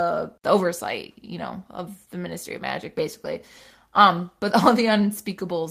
the, the oversight, you know, of the Ministry of Magic, basically. Um, but all the unspeakables